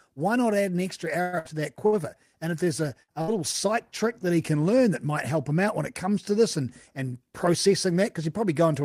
why not add an extra arrow to that quiver? And if there's a, a little sight trick that he can learn that might help him out when it comes to this and, and processing that, because you probably go into